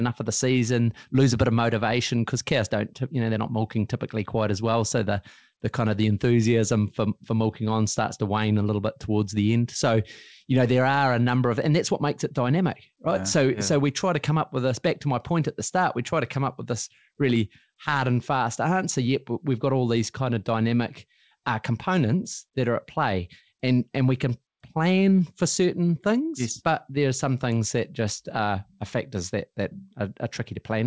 enough of the season, lose a bit of motivation because cows don't, you know, they're not milking typically quite as well. So the, the kind of the enthusiasm for, for milking on starts to wane a little bit towards the end. So, you know, there are a number of, and that's what makes it dynamic, right? Yeah, so, yeah. so we try to come up with this. Back to my point at the start, we try to come up with this really hard and fast answer. Yet we've got all these kind of dynamic uh, components that are at play, and and we can plan for certain things, yes. but there are some things that just uh, are factors that that are, are tricky to plan